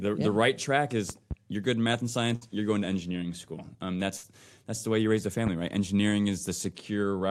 The yeah. the right track is you're good in math and science, you're going to engineering school. Um, that's that's the way you raise a family, right? Engineering is the secure